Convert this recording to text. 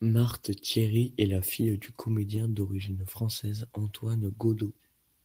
Marthe Thiéry est la fille du comédien d'origine française Antoine Godeau.